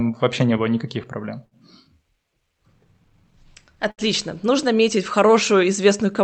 вообще не было никаких проблем. Отлично. Нужно метить в хорошую известную